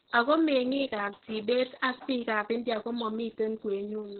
Ako mengiikab Tibet ak biikab India komamiten kwenut